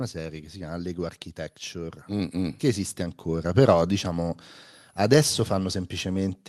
serie che si chiama Lego Architecture, Mm-mm. che esiste ancora, però diciamo... Adesso fanno semplicemente